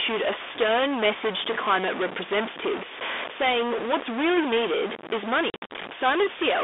issued a stern message to climate representatives, saying what's really needed is money. Simon Stiell